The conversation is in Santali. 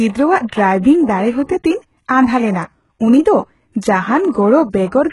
ᱜᱤᱫᱽᱨᱟᱹᱣᱟᱜ ᱰᱨᱟᱭᱵᱷᱤᱝ ᱫᱟᱲᱮ ᱦᱚᱛᱮᱛᱮᱧ ᱟᱸᱫᱷᱟ ᱞᱮᱱᱟ ᱾ ᱩᱱᱤ ᱫᱚ ᱡᱟᱦᱟᱱ ᱜᱚᱲᱚ ᱵᱮᱜᱚᱨ